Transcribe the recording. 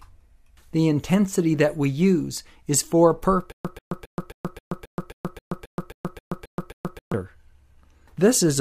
the intensity that we use is for a purpose matter. This is